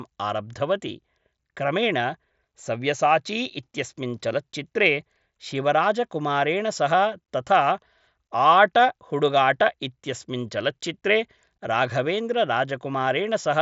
आरब्धवती, क्रमेण सव्यसाची इत्यस्मिन् चलच्चित्रे शिवराजकुमारेण सह तथा आट हुडुगाट इत्यस्मिन् चलच्चित्रे राघवेन्द्रराजकुमारेण सह